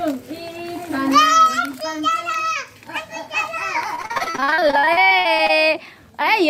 Ale, eh, ayo.